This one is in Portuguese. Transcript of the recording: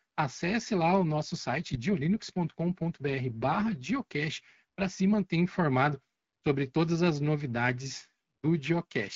acesse lá o nosso site diolinux.com.br barra Diocast para se manter informado sobre todas as novidades do Diocast.